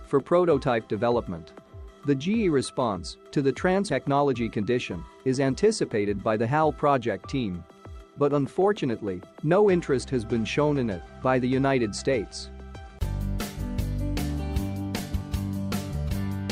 for prototype development. The GE response to the transfer technology condition is anticipated by the HAL project team but unfortunately, no interest has been shown in it by the United States.